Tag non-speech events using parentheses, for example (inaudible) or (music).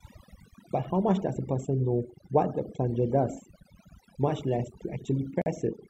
but how much does a person know what the plunger does much less to actually (noise) press it